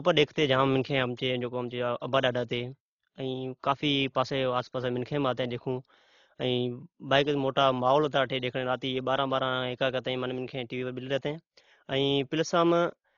اہپر ڈیکھتی جام منکھیں امچی ابا ڈاڈا ھتے۔ ایں قافئ آسی پاسی جی منکھئں بہ آتی ڈیکھون ائین بائی قائد موٹا ماحول ھتا اٹھی ۔ راتی جی اٹھی بارا بارا ھکا ھکا تائیں اٹھی منکھین ٹی وی پربیلی ریتین۔ پلسام